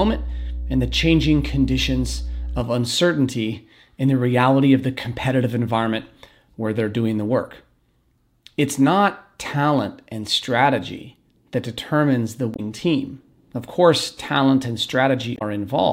moment and the changing conditions of uncertainty in the reality of the competitive environment where they're doing the work. It's not talent and strategy that determines the winning team. Of course, talent and strategy are involved,